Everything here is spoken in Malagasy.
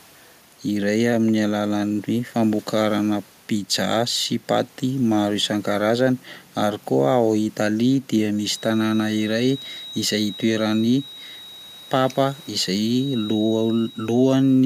iray amin'alalany famokarana pizza sy paty maro isan-karazany, ary koa ao Italia dia misy tànana iray izay hitoeran'ny papa zay loh- lohan'ny